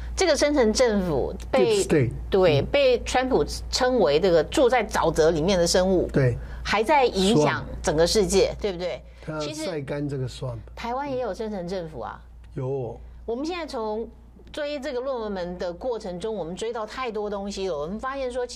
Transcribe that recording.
这个深层政府被对被川普称为这个住在沼泽里面的生物，对，还在影响整个世界，对不对？其实晒干这个算台湾也有深层政府啊，有。我们现在从追这个论文门的过程中，我们追到太多东西了。我们发现说，其